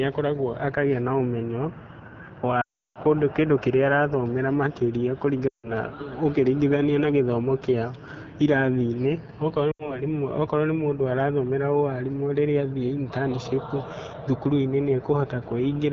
nĩakoragwo akagĩa na ũmenyo wa kĩndũ kĩrĩa arathomera makĩria kũringana ũkĩringithania na gĩthomo kĩa irathi-inĩ. Okorwo nĩ mwarimũ, okorwo nĩ mũndũ arathomera ũarimũ rĩrĩa athiĩ internship thukuru-inĩ nĩakũhota kwĩingĩrania